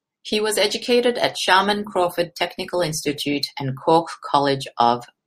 He was educated at Sharman Crawford Technical Institute and Cork College of